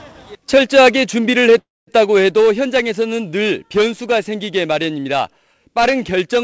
철저하게 준비를 했다고 해도 현장에서는 늘 변수가 생기게 마련입니다. 빠른 결정을